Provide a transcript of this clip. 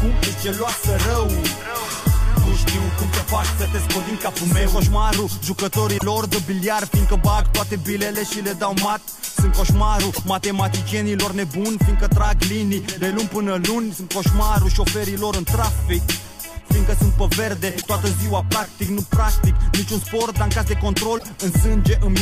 ești geloasă rău, rău. Nu știu cum te fac să te scot din capul meu Sunt Coșmarul jucătorilor de biliar Fiindcă bag toate bilele și le dau mat sunt coșmarul matematicienilor nebuni Fiindcă trag linii de luni până luni Sunt coșmarul șoferilor în trafic Fiindcă sunt pe verde, toată ziua practic, nu practic Niciun sport, dar în caz de control În sânge îmi